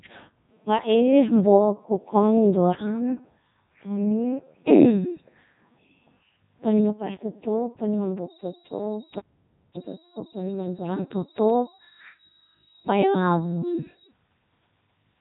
Pa'eh, buok, kukon, doran, tonium, tonium mea pa'eh to tok, tonium mea buok to tok, to tok, tonium mea doran to tok, pa'eh a havun.